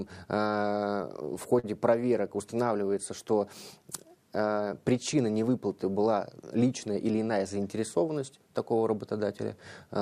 э, в ходе проверок устанавливается, что э, причина невыплаты была личная или иная заинтересованность, такого работодателя,